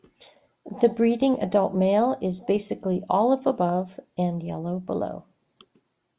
The breeding adult male is basically olive above and yellow below.